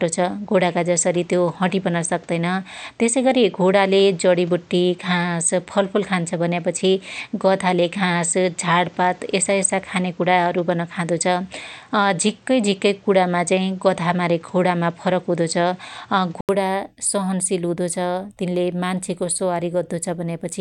छ । घोडाका जसरि त्यो हटिपन सक्तैन, त्यसैगरि घोडाले जडिबुट्टि घास फलफुल खान्छ भन्यापछि गधाले घास झारपात यसायसा खानेकुराहरु पन खादो छ । झिक्कै झिक्कै कुणामा चहि गधामा रे घोडामा चाहि फरक हुदो छ । घोडा सहनशील हुदो छ तीनले मान्छेको सवारी गद्दो छ भन्यापि